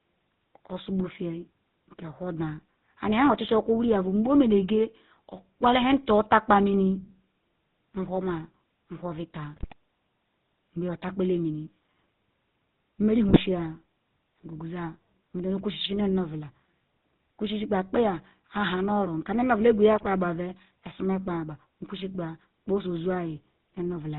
osiegbu fianyi nkeowhorda haninhama nechisi okwukwu wuri ve ngbe omenego okwa nhati otakpamim nwhorma whorvita ngbeyam otukoleniini nmerihusia nkooqwezoa kushishanu nye-nu-nyeobula kushishikpa kpaia aha nu-oro nkani nye nu-nyeobule vegweya kpa agbu ve, nsumakpaia agba nkusikpa kpo-oso-ozuayi nye-nu-nye-obula